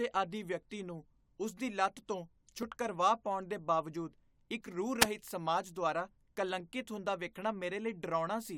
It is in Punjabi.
ਦੇ ਆਦੀ ਵਿਅਕਤੀ ਨੂੰ ਉਸਦੀ ਲਤ ਤੋਂ ਛੁਟਕਰਵਾ ਪਾਉਣ ਦੇ ਬਾਵਜੂਦ ਇੱਕ ਰੂਹ ਰਹਿਤ ਸਮਾਜ ਦੁਆਰਾ ਕਲੰਕੀਤ ਹੁੰਦਾ ਵੇਖਣਾ ਮੇਰੇ ਲਈ ਡਰਾਉਣਾ ਸੀ